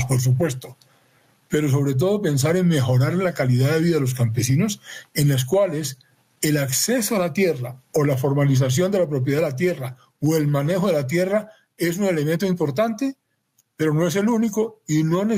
por supuesto, pero sobre todo pensar en mejorar la calidad de vida de los campesinos, en las cuales el acceso a la tierra o la formalización de la propiedad de la tierra o el manejo de la tierra es un elemento importante, pero no es el único y no